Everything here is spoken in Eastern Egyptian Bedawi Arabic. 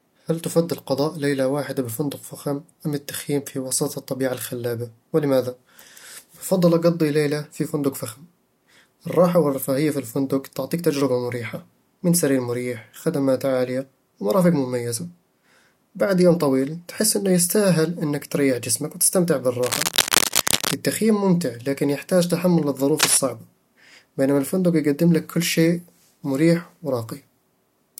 هل تفضل قضاء ليلة واحدة بفندق فخم أم التخييم في وسط الطبيعة الخلابة؟ ولماذا؟ بفضّل اقضي ليلة في فندق فخم الراحة والرفاهية في الفندق تعطيك تجربة مريحة، من سرير مريح، خدمات عالية، ومرافق مميزة بعد يوم طويل، تحس إنه يستاهل أنك تريح جسمك وتستمتع بالراحة. التخييم ممتع لكن يحتاج تحمل للظروف الصعبة، بينما الفندق يقدم لك كل شي، مريح، وراقي